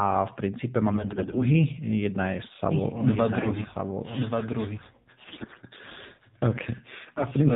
A v princípe máme dve druhy. Jedna je savo... Dva druhy. OK. A v princípe